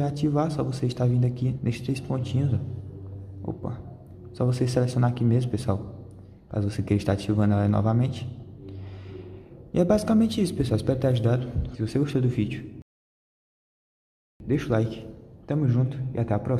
reativar, só você está vindo aqui nesses três pontinhos, ó. Opa. Só você selecionar aqui mesmo, pessoal. Caso você queira estar ativando ela novamente. E é basicamente isso, pessoal. Espero ter ajudado. Se você gostou do vídeo, deixa o like. Tamo junto e até a próxima.